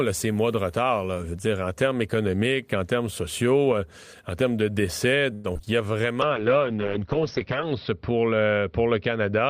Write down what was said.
là, ces mois de retard. Je veux dire, en termes économiques, en termes sociaux, euh, en termes de décès. Donc, il y a vraiment là une, une conséquence pour le, pour le Canada.